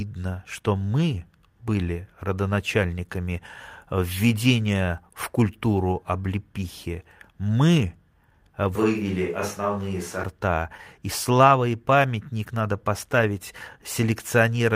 что мы были родоначальниками э, введения в культуру облепихи. Мы э, вывели основные сорта. И слава и памятник надо поставить селекционерам